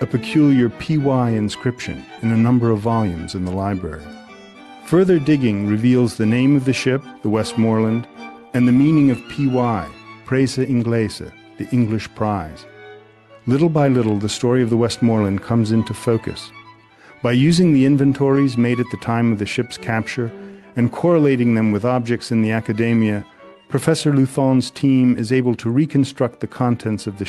a peculiar PY inscription in a number of volumes in the library. Further digging reveals the name of the ship, the Westmorland, and the meaning of PY, Presa Inglesa, the English prize. Little by little, the story of the Westmorland comes into focus. By using the inventories made at the time of the ship's capture and correlating them with objects in the academia, Professor Luzón's team is able to reconstruct the contents of the